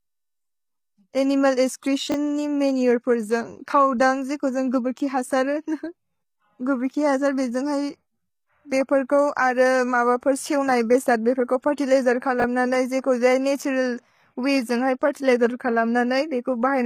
Animal excretion नि manure पोर् जन्ग्। खओ दन्ग् जि को जन्ग् गुबर्कि हसरत् न। गुबर्कि हसर् बे जन्ग् है। भेपर् को अर मव पर् स्यु न हि बेसद्। भेपर् को फेर्तिलिजेर् खलम् न न हि। जि को जन्ग् है नतुरल् वय् जन्ग् है। फेर्तिलिजेर् खलम् न न हि। भेको बहने